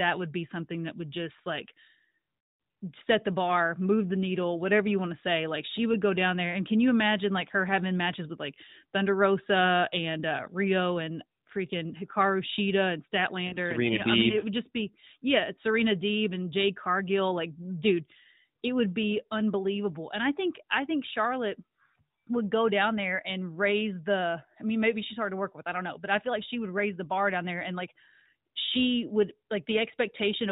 that would be something that would just like set the bar, move the needle, whatever you want to say. Like she would go down there, and can you imagine like her having matches with like Thunder Rosa and uh, Rio and freaking Hikaru Shida and Statlander? And, you know, I mean, it would just be yeah, Serena Deeb and Jade Cargill. Like, dude, it would be unbelievable. And I think I think Charlotte would go down there and raise the i mean maybe she's hard to work with i don't know but i feel like she would raise the bar down there and like she would like the expectation